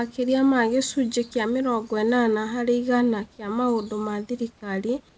makĩria ma gĩcunjĩ kĩa mĩrongo ĩnana harĩ igana kĩa maũndũ ma thirikari